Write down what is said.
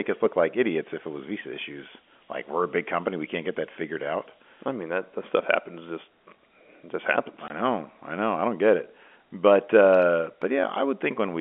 make us look like idiots if it was visa issues. Like we're a big company, we can't get that figured out. I mean, that that stuff happens. Just, just happens. I know. I know. I don't get it. But uh, but yeah, I would think when